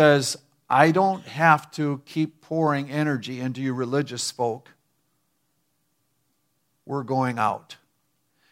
says, I don't have to keep pouring energy into you religious folk. We're going out.